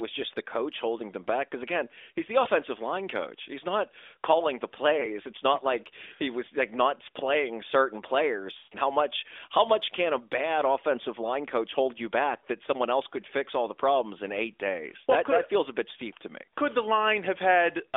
was just the coach holding them back. Because again, he's the offensive line coach. He's not calling the plays. It's not like he was like not playing certain players. how much how much can a bad offensive line coach hold you back that someone else could fix all the problems in eight days? Well, that could, that feels a bit steep to me. Could the line have had